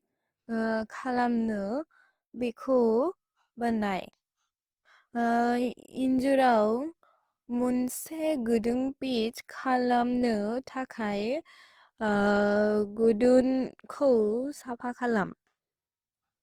गुदुन्ग् कलम्नु बिकु बनै। इन्जुरव् मुन्से गुदुन्ग् पिज् कलम्नु तकै गुदुन्कु सपकलम्।